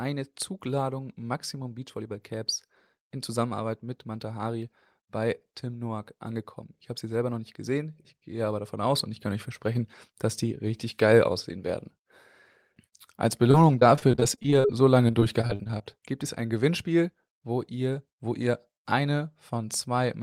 eine Zugladung Maximum Beachvolleyball Caps in Zusammenarbeit mit Mantahari bei Tim Noack angekommen. Ich habe sie selber noch nicht gesehen, ich gehe aber davon aus und ich kann euch versprechen, dass die richtig geil aussehen werden. Als Belohnung dafür, dass ihr so lange durchgehalten habt, gibt es ein Gewinnspiel, wo ihr, wo ihr eine von zwei